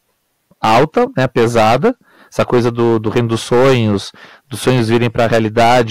alta, né, pesada, essa coisa do, do reino dos sonhos, dos sonhos virem para a realidade,